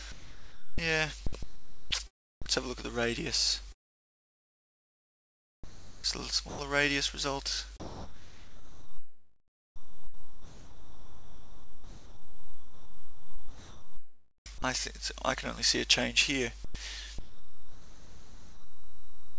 Yeah. Let's have a look at the radius. It's a little smaller radius result. I, I can only see a change here.